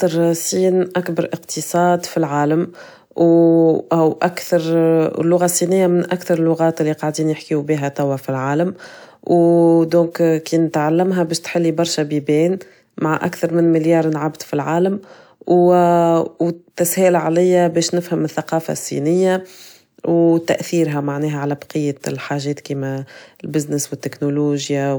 خاطر الصين أكبر اقتصاد في العالم، و اكثر اللغة الصينية من اكثر اللغات اللي قاعدين يحكيو بها توا في العالم، ودوك كي نتعلمها باش تحلي برشا بيبان، مع اكثر من مليارن عبد في العالم و بس سهل عليا باش نفهم الثقافة الصينية وتأثيرها معناها على بقية الحاجات كيما البزنس والتكنولوجيا